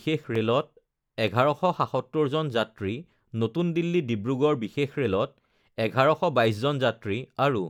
বিশেষ ৰে লত ১১৭৭জন যাত্ৰী, নতুন দিল্লী ডিব্ৰুগ্ৰড় বিশেষ ৰেলত ১১২২জন যাত্ৰী আৰু